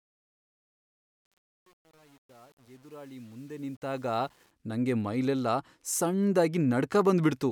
Tennis ಕೋರ್ಟಲ್ಲಿ ಭಯ ಹುಟ್ಸೋ ಥರ ಇದ್ದ ಎದುರಾಳಿ ಮುಂದೆ ನಿಂತಾಗ ನಂಗೆ ಮೈಲೆಲ್ಲ ಸಣ್ದಾಗಿ ನಡ್ಕ ಬಂದ್ಬಿಡ್ತು.